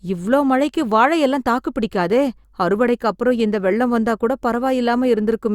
இவ்ளோ மழைக்கு வாழை எல்லாம் தாக்குப் பிடிக்காதே, அறுவடைக்கு அப்புறம் இந்த வெள்ளம் வந்தா கூடப் பரவாயில்லாம இருந்திருக்குமே.